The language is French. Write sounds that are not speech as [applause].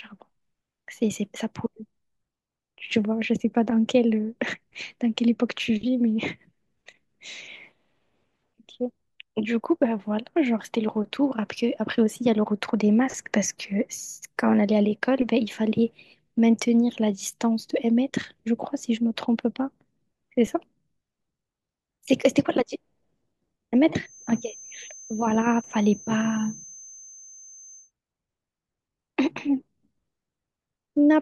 charbon. C'est, c'est, ça pollue. tu vois, je sais pas dans quelle, [laughs] dans quelle époque tu vis, mais [laughs] ok. Du coup, bah voilà, genre c'était le retour. Après, après aussi, il y a le retour des masques parce que s- quand on allait à l'école, ben, il fallait maintenir la distance de un mètre, je crois, si je me trompe pas. C'est ça? C'est, que- c'était quoi la distance? 1 mètre? Ok. Voilà, fallait pas. [clears throat] Non,